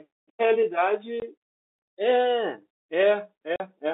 que na realidade, é, é, é, é.